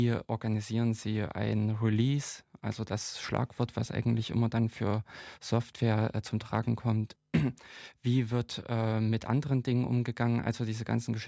organisieren sie ein Release, also das Schlagwort, was eigentlich immer dann für Software äh, zum Tragen kommt. Wie wird äh, mit anderen Dingen umgegangen? Also diese ganzen